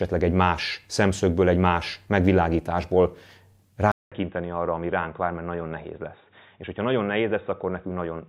esetleg egy más szemszögből, egy más megvilágításból rátekinteni arra, ami ránk vár, mert nagyon nehéz lesz. És hogyha nagyon nehéz lesz, akkor nekünk nagyon